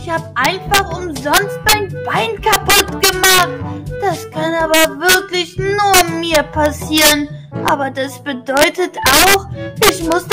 habe einfach umsonst mein Bein kaputt gemacht. Das kann aber wirklich nur mir passieren. Aber das bedeutet auch, ich muss